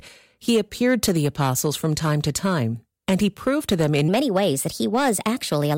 he appeared to the apostles from time to time, and he proved to them in many ways that he was actually